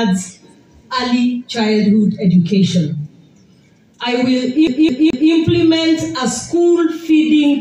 early childhood education. I will implement a school feeding